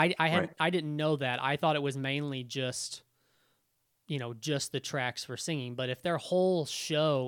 I I had right. I didn't know that. I thought it was mainly just you know just the tracks for singing. But if their whole show